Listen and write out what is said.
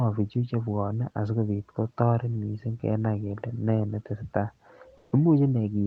bichu chebwone asikopit kotoret missing kenai kele nee netesetai, imuch inee